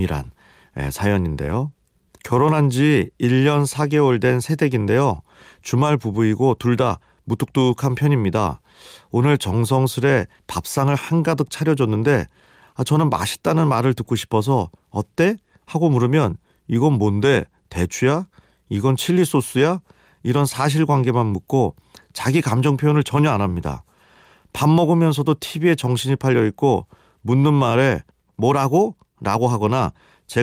예, 사연인데요. 결혼한 지 1년 4개월 된 새댁인데요. 주말 부부이고 둘 다 무뚝뚝한 편입니다. 오늘 정성스레 밥상을 한가득 차려줬는데 아, 저는 맛있다는 말을 듣고 싶어서 어때? 하고 물으면 이건 뭔데? 대추야? 이건 칠리 소스야? 이런 사실관계만 묻고 자기 감정 표현을 전혀 안 합니다. 밥 먹으면서도 TV에 정신이 팔려 있고 묻는 말에 뭐라고? 라고 하거나 제가